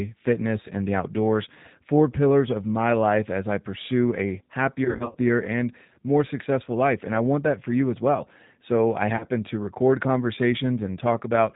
fitness, and the outdoors, four pillars of my life as I pursue a happier, healthier, and more successful life. And I want that for you as well. So I happen to record conversations and talk about